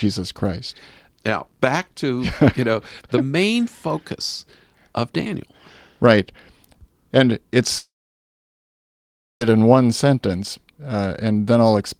Jesus Christ. Now, back to, you know, the main focus of Daniel. Right. And it's in one sentence, uh, and then I'll explain